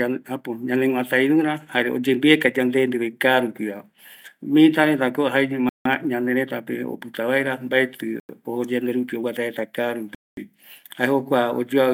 ñaneguataïru, oguata yande ndive oyembieka kaa rupi, mitako jaeñoma oiko tëtäpe mbaetɨ oyembieka ya nde dive kaa rupi, jae kuape oyoavɨ